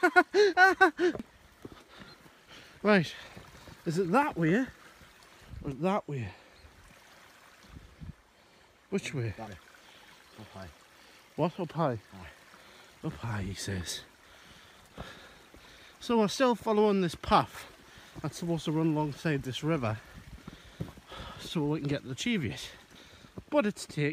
Right. Is it that way? Eh? Or it that way? Which way? That way. Up high. What? Up high? Aye. Up high, he says. So we're still following this path that's supposed to run alongside this river so we can get to the Cheviot. But it's taking